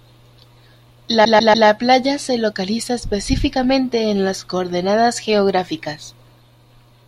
La playa se localiza específicamente en las coordenadas geográficas